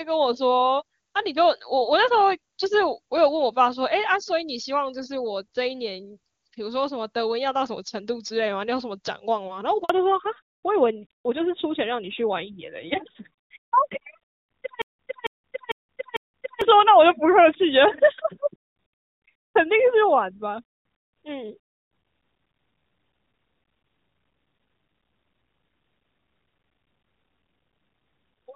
跟我说，啊你就我我那时候就是我有问我爸说，哎啊，所以你希望就是我这一年，比如说什么德文要到什么程度之类的吗？你有什么展望吗？然后我爸就说，哈，我以为你我就是出钱让你去玩一年的样子。OK，那说，那我就不客气了，肯定是玩吧。嗯